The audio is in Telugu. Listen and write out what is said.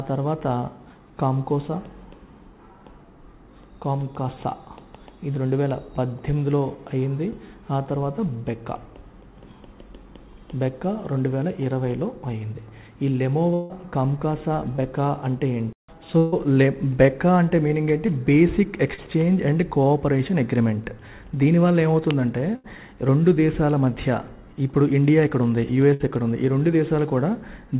తర్వాత కామ్కోసా కామ్కాసా ఇది రెండు వేల పద్దెనిమిదిలో అయింది ఆ తర్వాత బెక్కా బెక్క రెండు వేల ఇరవైలో అయింది ఈ లెమోవా కంకాసా బెకా అంటే ఏంటి సో లె బెక్క అంటే మీనింగ్ ఏంటి basic exchange and cooperation agreement దీనివల్ల ఏమవుతుందంటే రెండు దేశాల మధ్య ఇప్పుడు ఇండియా ఇక్కడ ఉంది యుఎస్ ఇక్కడ ఉంది ఈ రెండు దేశాలు కూడా